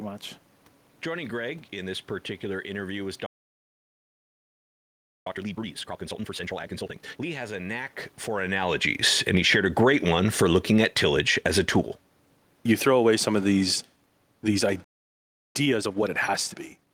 much. Joining Greg in this particular interview is Dr. Lee Briese, crop consultant for Centrol Ag Consulting. Lee has a knack for analogies, and he shared a great one for looking at tillage as a tool. You throw away some of these these ideas of what it has to be